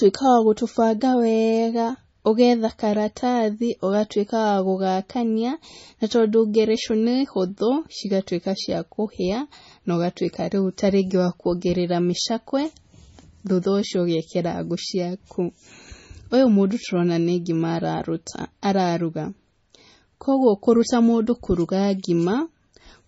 wa gũtũbanga wega, ũgetha karatathi, ũgatuĩka wa gũgakania, na tondũ ngerecũ nĩ hũthũ cigatuĩka cia kũhĩa na ũgatuĩka rĩu ta rĩngĩ wa kuongerera mĩcakwe, thutha ũcio ũgekĩra ngũ ciaku. Ũyũ mũndũ tũrona nĩ ngima araruga, kwoguo kũruta mũndũ kũruga ngima,